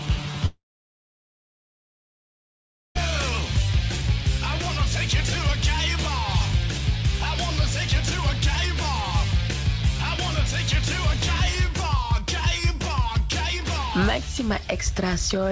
Maxima extrazione,